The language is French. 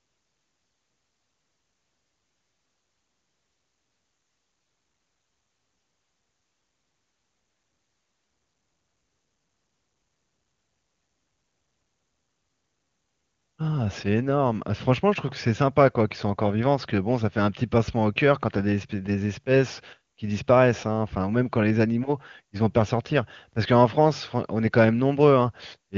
Ah, c'est énorme. Ah, franchement, je trouve que c'est sympa quoi qu'ils soient encore vivants, parce que bon, ça fait un petit pincement au cœur quand t'as des espèces, des espèces qui disparaissent, hein. Enfin, ou même quand les animaux, ils ont peur de sortir. Parce qu'en France, fran- on est quand même nombreux, hein. Et